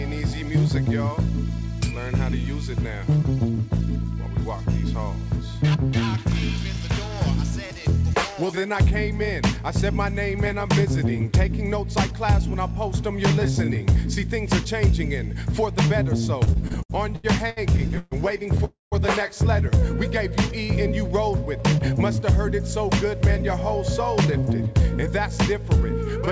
tall. then I came in. I said my name and I'm visiting. Taking notes like class when I post them, you're listening. See, things are changing and for the better, so on your hanging and waiting for the next letter. We gave you E and you rolled with it. Must have heard it so good, man, your whole soul lifted. And that's different, but